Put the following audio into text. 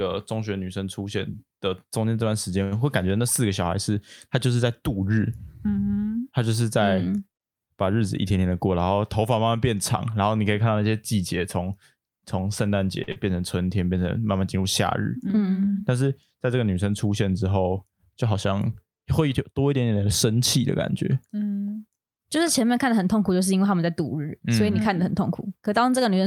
个中学女生出现的中间这段时间，会感觉那四个小孩是他就是在度日，嗯，他就是在。把日子一天天的过，然后头发慢慢变长，然后你可以看到那些季节从从圣诞节变成春天，变成慢慢进入夏日。嗯，但是在这个女生出现之后，就好像会多一点点的生气的感觉。嗯，就是前面看的很痛苦，就是因为他们在度日，所以你看的很痛苦。可当这个女生